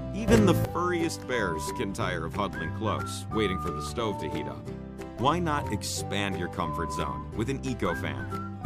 Even the furriest bears can tire of huddling close, waiting for the stove to heat up. Why not expand your comfort zone with an EcoFan,